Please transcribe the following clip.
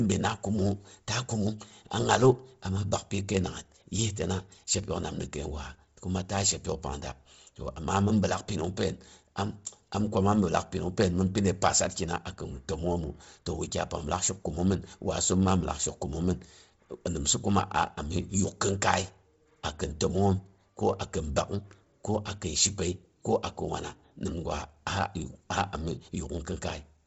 binna kumungnga ta kumung, a nyalu ama bak pyi kəinangngət yistina zi shepyok nam mi kəigwa kuma ta shepyok pang da to amma mɨn bi lak pinung pain, am kwa, am kwa ma bilak pinung pain, mɨn pi de pasarkina akin təmongngooma to wukyai pang, min lak shok kumung mɨn, waasoom ma mɨn lak shok kumung min nimsa kuma a ami yak kinkai a kin təmongngoom, ko akin bak'ung, ko a kin shipəi, ko a kin wana. Nimgwa ha ami ha ami yuk'ung kinkai.